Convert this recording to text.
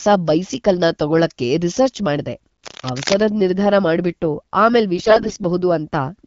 ಬೈಸಿಕಲ್ನ ತಗೊಳ್ಳಕೆ ರಿಸರ್ಚ್ ಮಾಡ್ದೆ ಅವಸರದ್ ನಿರ್ಧಾರ ಮಾಡ್ಬಿಟ್ಟು ಆಮೇಲ್ ವಿಷಾದಿಸ್ಬಹುದು ಅಂತ